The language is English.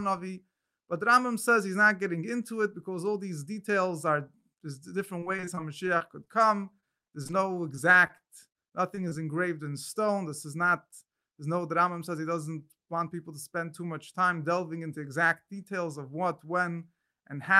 Navi, but the Rambam says he's not getting into it because all these details are there's different ways how Mashiach could come. There's no exact, nothing is engraved in stone. This is not, there's no, the Rambam says he doesn't want people to spend too much time delving into exact details of what, when, and